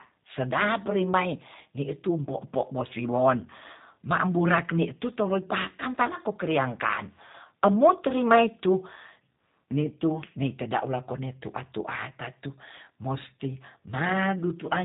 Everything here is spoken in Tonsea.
sedap rimai di tumpopo moosiwon maburani tuto pakang talakkeriangkan embut trimaitu ni tu nei teda lako netu atu mosti madutu